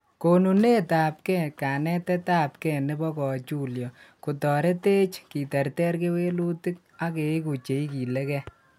Konunet ap ke, kanetet ap ke nebo kiochulyo kotoreteech kiterter kewelutik ak keigu che igili kee.